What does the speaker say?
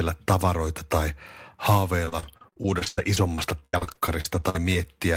tavaroita tai haaveilla uudesta isommasta telkkarista tai miettiä,